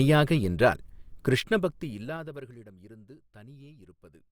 தனியாக என்றால் கிருஷ்ண பக்தி இல்லாதவர்களிடம் இருந்து தனியே இருப்பது.